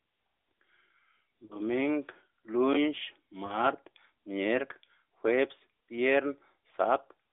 Doming, lunx, mart, mierk, juebs, biern, sabd.